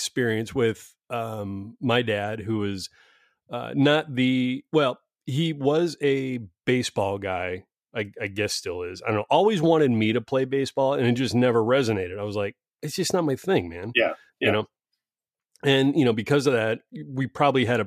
experience with um, my dad, who was uh, not the well, he was a baseball guy. I, I guess still is. I don't know. Always wanted me to play baseball, and it just never resonated. I was like, it's just not my thing, man. Yeah, yeah. you know and you know because of that we probably had a